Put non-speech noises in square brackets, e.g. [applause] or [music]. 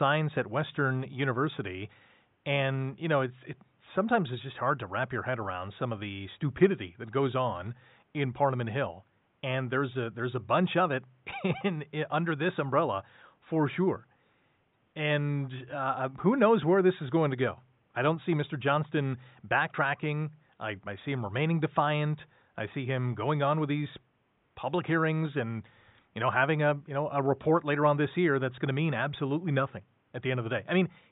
science at Western University. And, you know, it's it, sometimes it's just hard to wrap your head around some of the stupidity that goes on in Parliament Hill. And there's a there's a bunch of it [laughs] in, in under this umbrella for sure. And uh, uh, who knows where this is going to go? I don't see Mr. Johnston backtracking. I, I see him remaining defiant. I see him going on with these public hearings and you know, having a you know a report later on this year that's going to mean absolutely nothing at the end of the day. I mean,